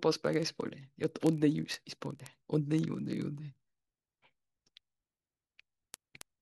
posso pegar spoiler. Eu odeio isso- spoiler. Odeio, odeio, odeio.